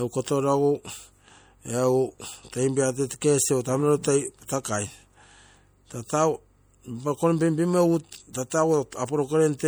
pempegu egu